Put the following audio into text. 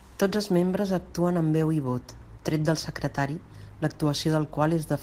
Tots els membres actuen amb veu i vot, tret del secretari, l'actuació del qual és de